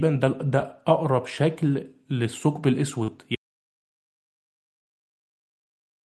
ده ده أقرب شكل للثقب الأسود